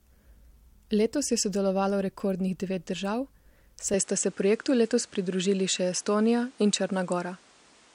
Letos je sodelovalo rekordnih devet držav, saj sta se projektu letos pridružili še Estonija in Črna gora.